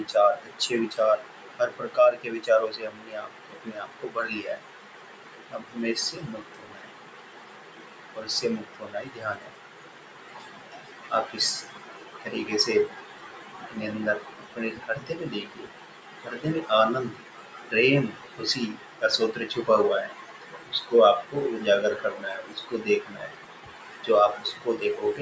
विचार अच्छे विचार हर प्रकार के विचारों से हमने आप अपने आप को भर लिया है अब हमें इससे मुक्त होना है और इससे मुक्त होना ही ध्यान है आप इस तरीके से अपने अंदर अपने हृदय में देखिए हृदय में आनंद प्रेम खुशी का सूत्र छुपा हुआ है उसको आपको उजागर करना है उसको देखना है जो आप उसको देखोगे